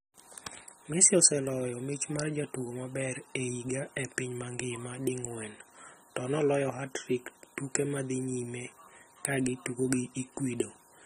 Messi, oseloyo mich mar jatugo maber e higa e piny mangima ding'wen to noloyo hat-trick tuke mad dhi nyime kagi tugo gi Ecuador